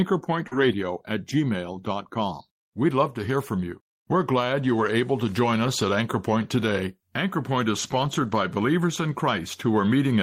anchorpointradio at gmail.com? We'd love to hear from you. We're glad you were able to join us at Anchorpoint today. Anchorpoint is sponsored by believers in Christ who are meeting